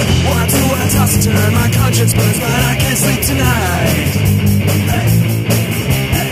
Why do I toss and turn? My conscience burns, but I can't sleep tonight.